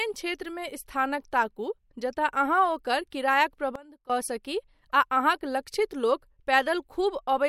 क्षेत्रमे स्थानक ताकू जतय अहाँ ओकर किरायाक प्रबन्ध कऽ सकी आ अहाँक लक्षित लोक पैदल खूब अबैत